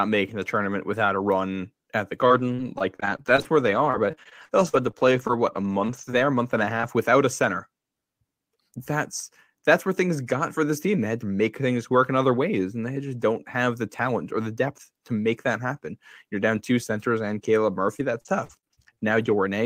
not making the tournament without a run at the Garden like that. That's where they are, but they also had to play for what a month there, month and a half without a center. That's that's where things got for this team. They had to make things work in other ways, and they just don't have the talent or the depth to make that happen. You're down two centers and Caleb Murphy. That's tough. Now Jorne